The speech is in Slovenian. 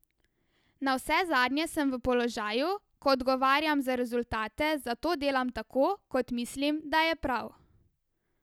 Navsezadnje sem v položaju, ko odgovarjam za rezultate, zato delam tako, kot mislim, da je prav.